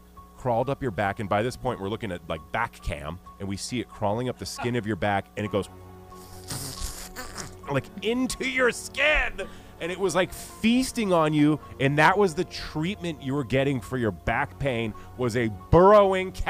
crawled up your back, and by this point, we're looking at like back cam, and we see it crawling up the skin of your back, and it goes like into your skin. And it was like feasting on you, and that was the treatment you were getting for your back pain was a burrowing